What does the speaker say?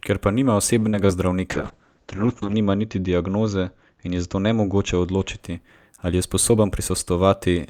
Ker pa nima osebnega zdravnika, trenutno nima niti diagnoze in je zato nemogoče odločiti, ali je sposoben prisostvovati